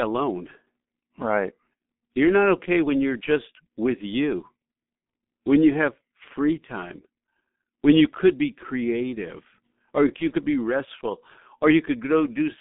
alone. Right. You're not okay when you're just with you, when you have free time, when you could be creative, or you could be restful, or you could go do